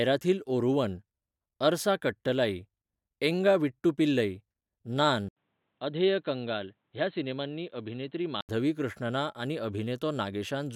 आयराथिल ओरुवन, अरसा कट्टलाई, एंगा वीट्टू पिल्लई, नान, अधेय कंगाल ह्या सिनेमांनी अभिनेत्री माधवी कृष्णना आनी अभिनेतो नागेशान